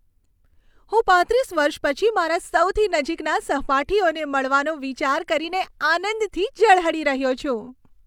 હું પાંત્રીસ વર્ષ પછી મારા સૌથી નજીકના સહપાઠીઓને મળવાનો વિચાર કરીને આનંદથી ઝળહળી રહ્યો છું.